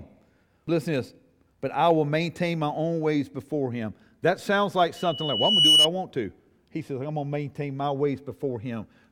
Listen to this, but I will maintain my own ways before him. That sounds like something like, well, I'm going to do what I want to. He says, I'm going to maintain my ways before him